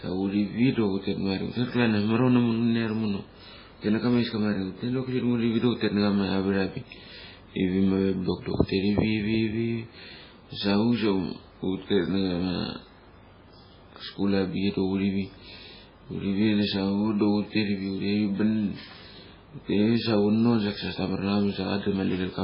sa hurivi da hutet marik hutet klan ambas mamr huna mon naniaromono, hutet na kama haiska marik. Hutet dok sidam hutivi da hutet nacha avat abik ivi mave block dok hutet nga ma avat abik ivi mave block. Hutelive ivi sa vuk sa hutek nachama skulabichei dok hutivi, hurivi da savak dok hutet ivi huri ban, hutet ivi savona da sa stamar nacha masa cha da mali kulel ka